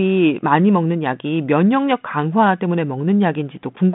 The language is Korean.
많이 먹는 약이 면역력 강화 때문에 먹는 약인지도